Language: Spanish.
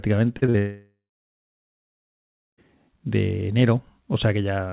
prácticamente del de enero, o sea que ya